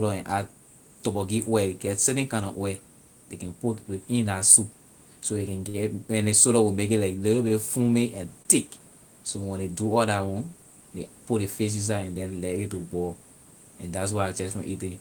and add torborgee oil ley get certain kind na oil they can put with in that soup so a can get then ley soda will make it like little bit foamy and thick so when they do all la one ley put ley fish in side and then let it to boil and that's what I just from eating